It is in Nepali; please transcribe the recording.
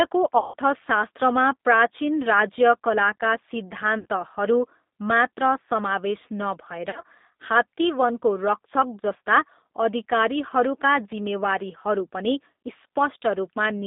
अर्थशास्त्रमा प्राचीन राज्यकलाका सिद्धान्तहरू मात्र समावेश नभएर हात्तीवनको रक्षक जस्ता अधिकारीहरूका जिम्मेवारीहरू पनि स्पष्ट रूपमा